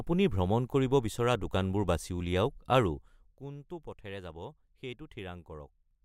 আপুনি ভ্ৰমণ কৰিব বিচৰা দোকানবোৰ বাচি উলিয়াওক আৰু কোনটো পথেৰে যাব সেইটো থিৰাং কৰক।